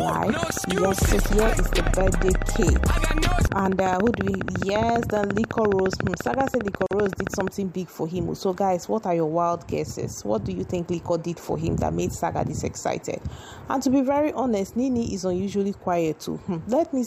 lie. No yes, this year is the birthday cake. And uh, who do we? Yes, then LiquoRose. Hmm, Saga said LiquoRose did something big for him. So, guys, what are your wild guesses? What do you think Lico did for him that made Saga this excited? And to be very honest, Nini is unusually quiet too. Hmm. Let me